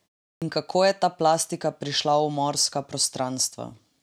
In kako je ta plastika prišla v morska prostranstva?